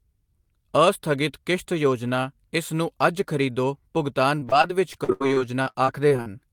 ਅਸਥਗਿਤ ਕਿਸ਼ਤ ਯੋਜਨਾ ਇਸ ਨੂੰ ਅੱਜ ਖਰੀਦੋ ਭੁਗਤਾਨ ਬਾਅਦ ਵਿੱਚ ਕਰੋ ਯੋਜਨਾ ਆਖਦੇ ਹਨ।